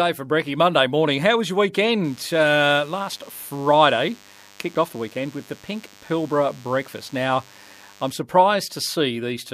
day for Brecky Monday morning. How was your weekend? Uh, last Friday, kicked off the weekend with the Pink Pilbara breakfast. Now, I'm surprised to see these two